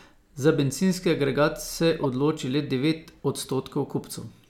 Za bencinski agregat se odloči le devet odstotkov kupcev.